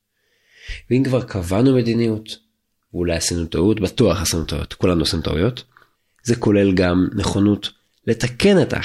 ואם כבר קבענו מדיניות, ואולי עשינו טעות, בטוח עשינו טעות, כולנו עושים טעויות, זה כולל גם נכונות לתקן את